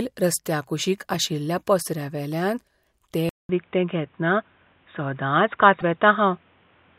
रस्त्या कुशीक आशिल्ल्या पसऱ्यावेल्यान तेल विकतें घेतना सदांच कांचवेतां हांव.